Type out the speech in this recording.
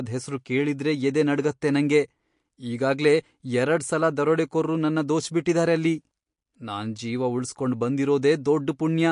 ಹೆಸ್ರು ಕೇಳಿದ್ರೇ ಎದೆ ನಡ್ಗತ್ತೆ ನಂಗೆ, ಈಗಾಗ್ಲೇ ಎರಡ್ಸಲ ದರೋಡೆಕೋರ್ರು ನನ್ನ ದೋಚ್ಬಿಟಿದಾರೆ ಅಲ್ಲಿ. ನಾನ್ ಜೀವ ಉಳ್ಸ್ಕೊಂಡ್ ಬಂದಿರೋದೇ ದೊಡ್ಡ್ ಪುಣ್ಯ.